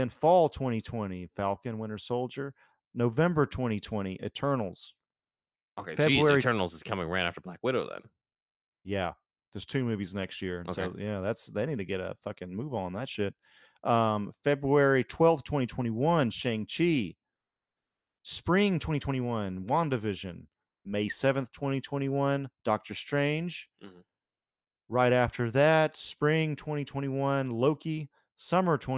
Then fall 2020, Falcon, Winter Soldier. November 2020, Eternals. Okay, February geez, Eternals is coming right after Black Widow then. Yeah. There's two movies next year. Okay. So yeah, that's they need to get a fucking move on that shit. Um, February 12th, 2021, Shang-Chi. Spring 2021, WandaVision. May 7th, 2021, Doctor Strange. Mm-hmm. Right after that, spring 2021, Loki, summer